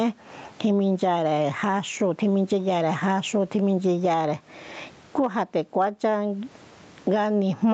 tjiminchyare jaxu tjiminchyayare jaxu tjimichyiyare ku ja tekuacha nga